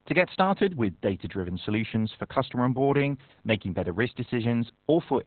To get started with data driven solutions for customer onboarding, making better risk decisions, or for